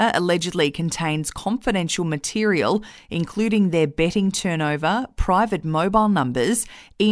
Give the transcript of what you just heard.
allegedly contains confidential material, including their betting turnover, private mobile numbers,